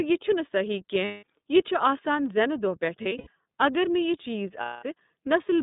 یہِ چھنہٕ صٮحیح کٮ۪نٛہہ یہِ چھ آسان زینہٕ دوہ پٮ۪ٹھے اَگر نہٕ یہِ چیٖز آسہِ نسٕل